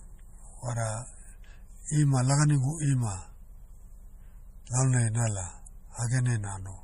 vada, ima- laganigu ima, lalonai nala, hagen'iai nanoho,